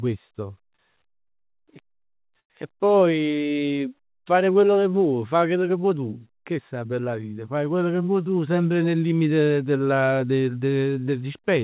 questo. E poi fare quello che vuoi, fà chell che vuò tu. Chest è 'a bella vita, fa chell che vuò tu, sempre nel limite del del del